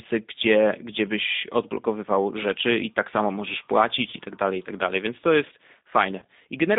miejsce, gdzie, gdzie byś odblokowywał rzeczy i tak samo możesz płacić i tak dalej, i tak dalej, więc to jest fajne. I generalnie